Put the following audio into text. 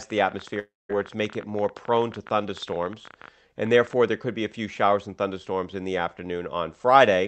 the atmosphere, words, make it more prone to thunderstorms. And therefore, there could be a few showers and thunderstorms in the afternoon on Friday,